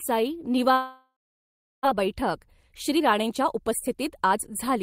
निवारण बैठक श्री राणेंच्या उपस्थितीत आज झाली.